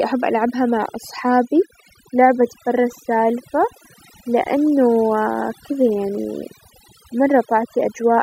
احب العبها مع اصحابي لعبة برا السالفة لانه كذا يعني مرة طاعتي اجواء